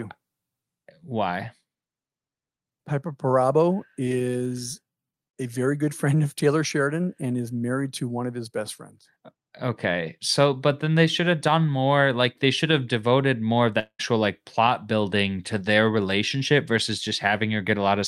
you. Uh, why? Piper Perabo is a very good friend of Taylor Sheridan and is married to one of his best friends okay so but then they should have done more like they should have devoted more of the actual like plot building to their relationship versus just having her get a lot of